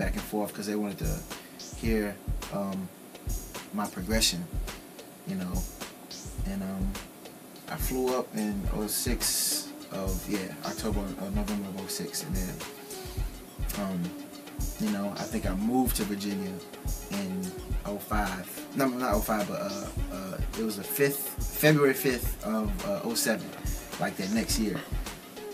back and forth because they wanted to hear um, my progression, you know. And um, I flew up in 06 of, yeah, October or uh, November of 06. And then, um, you know, I think I moved to Virginia in 05. No, not 05, but uh, uh, it was the 5th, February 5th of uh, 07, like that next year.